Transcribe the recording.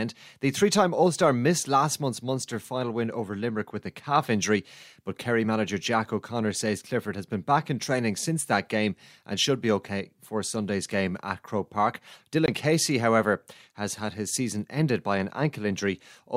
The three time All Star missed last month's Munster final win over Limerick with a calf injury, but Kerry manager Jack O'Connor says Clifford has been back in training since that game and should be okay for Sunday's game at Croke Park. Dylan Casey, however, has had his season ended by an ankle injury,